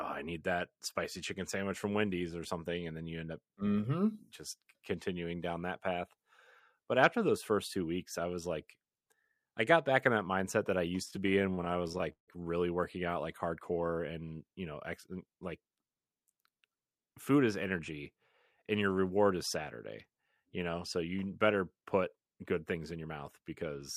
I need that spicy chicken sandwich from Wendy's or something, and then you end up mm-hmm. just continuing down that path. But after those first two weeks, I was like, I got back in that mindset that I used to be in when I was like really working out like hardcore and you know ex- like food is energy and your reward is Saturday, you know? So you better put good things in your mouth because